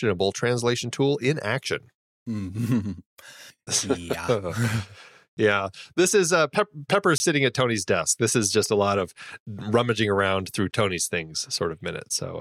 translation tool in action. Mm-hmm. yeah. yeah. This is uh, Pep- Pepper sitting at Tony's desk. This is just a lot of rummaging around through Tony's things sort of minute. So, uh,